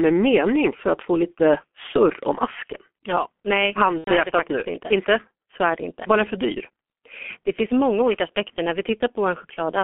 med mening för att få lite surr om asken. Ja, nej, Handen är det faktiskt nu. inte. inte. Så är det inte. Var den för dyr? Det finns många olika aspekter. När vi tittar på en chokladask